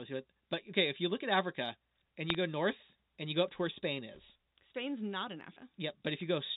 really see it. But okay, if you look at Africa, and you go north and you go up to where Spain is. Spain's not in Africa. Yep, but if you go